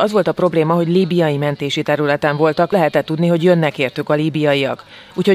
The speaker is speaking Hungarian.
az volt a probléma, hogy líbiai mentési területen voltak, lehetett tudni, hogy jönnek értük a líbiaiak, úgyhogy